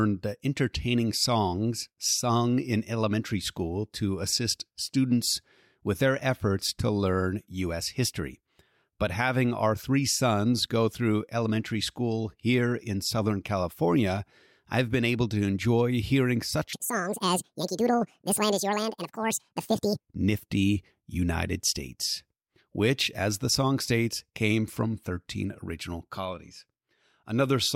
the entertaining songs sung in elementary school to assist students with their efforts to learn U.S. history. But having our three sons go through elementary school here in Southern California, I've been able to enjoy hearing such songs as Yankee Doodle, This Land Is Your Land, and of course, the 50 nifty United States which, as the song states, came from 13 original colonies. Another